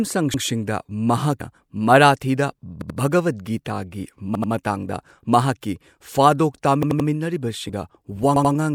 ꯀꯩꯁꯨꯝꯁꯪꯁꯤꯡꯗ ꯃꯍꯥꯛꯅ ꯃꯔꯥꯊꯤꯗ ꯚꯒꯋꯠ ꯒꯤꯇꯥꯒꯤ ꯃꯇꯥꯡꯗ ꯃꯍꯥꯛꯀꯤ ꯐꯥꯗꯣꯛ ꯇꯥꯃꯤꯟꯅꯔꯤꯕꯁꯤꯡꯗ ꯋꯥꯉꯥꯡ